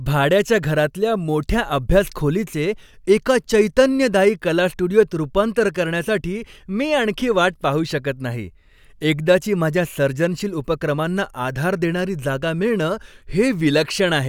भाड्याच्या घरातल्या मोठ्या अभ्यास खोलीचे एका चैतन्यदायी कला स्टुडिओत रूपांतर करण्यासाठी मी आणखी वाट पाहू शकत नाही. एकदाची माझ्या सर्जनशील उपक्रमांना आधार देणारी जागा मिळणं हे विलक्षण आहे.